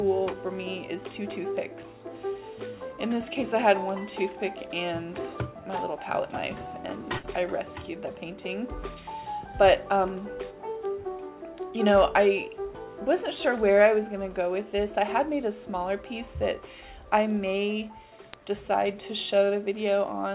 tool for me is two toothpicks. In this case, I had one toothpick and my little palette knife, and I rescued that painting. But, um, you know, I wasn't sure where I was going to go with this. I had made a smaller piece that I may decide to show the video on